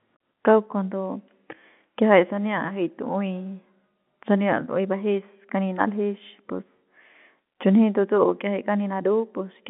Kauk cuando kiajay sania jay tu'uey sania lu'uey bajes kani naljex pus chu nji ndutsu'uk kiajay kani naru pus